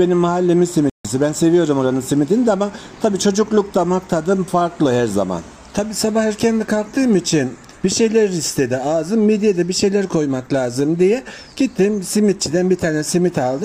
benim mahallemin simitçisi. Ben seviyorum oranın simidini de ama tabi çocuklukta damak tadım farklı her zaman. Tabi sabah erken kalktığım için bir şeyler istedi ağzım. Mideye de bir şeyler koymak lazım diye gittim simitçiden bir tane simit aldım